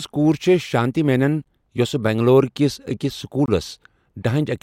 کُور چھے شانتی مینن، ہوسہٕ بنگلور کیس اکِس سکوُلس ڈہنز